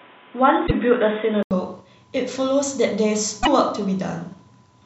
once you build a synagogue it follows that they still work to be done